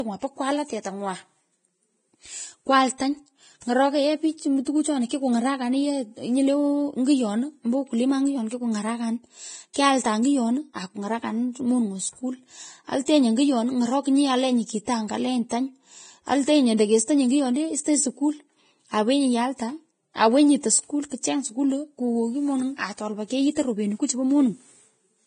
pa kwala tetangwa. Kwal tany, ng'orokoi yee pich tukwu choni, kikung'arakanin yee nyi le nyuyon. ombo ukulima nguyon kikung’arakanın. Kyaltan nguyon aku ng’arakanin monungo skul, alteny. nyuyon ny’orokinyi iyalenyi kito anga. alenyi tuny, altenyi ando kesutony. nyiyonde. awenyi yalta. awenyi to skul kuwoch monung, ato lapai keyito repyeniku chu pa menuny